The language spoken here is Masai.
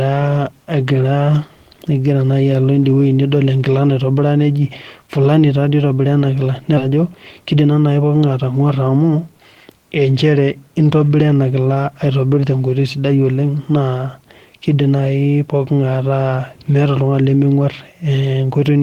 egira, igira naai alo idiewueji nidol enkila naitobira neji fulani taadoi oitobira enda kila. Neeku ajo kiidim naa naai pooking'ae atang'warra amu inchere intobira ena kila aitobiraki tenkoitoi sidai oleng naa kiidim naai pooking'ae ataa meeta oltung'ani lemeng'warr enkoitoi